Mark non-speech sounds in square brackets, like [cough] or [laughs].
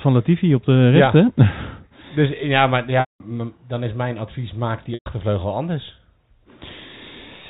van Latifi op de rest, ja. hè? [laughs] Dus ja, maar ja, dan is mijn advies: maak die achtervleugel anders.